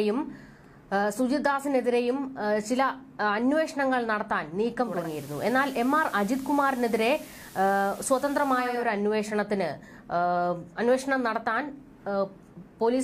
സുജിത് ദാസിനെതിരെയും ചില അന്വേഷണങ്ങൾ നടത്താൻ നീക്കം തുടങ്ങിയിരുന്നു എന്നാൽ എം ആർ അജിത് കുമാറിനെതിരെ സ്വതന്ത്രമായ ഒരു അന്വേഷണത്തിന് അന്വേഷണം നടത്താൻ പോലീസ്